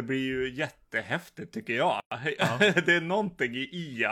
blir ju jättehäftigt tycker jag. Ja. det är någonting i